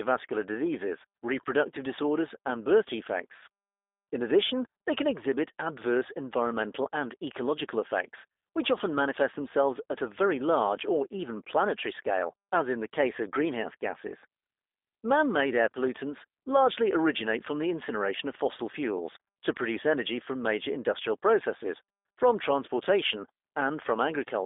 cardiovascular diseases, reproductive disorders, and birth defects. In addition, they can exhibit adverse environmental and ecological effects, which often manifest themselves at a very large or even planetary scale, as in the case of greenhouse gases. Man made air pollutants largely originate from the incineration of fossil fuels, to produce energy from major industrial processes, from transportation, and from agriculture.